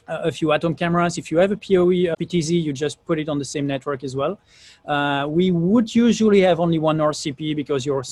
a few atom cameras. If you have a PoE, PTZ, you just put it on the same network as well. Uh, we would usually have only one RCP because you're